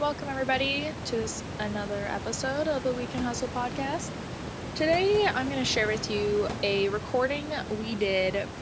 Welcome, everybody, to this another episode of the Weekend Hustle podcast. Today, I'm going to share with you a recording we did